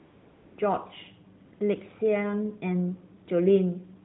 Jorge Lakeshia and Jolene